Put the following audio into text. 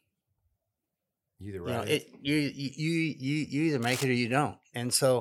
Either right. You, know, it, you you you you either make it or you don't. And so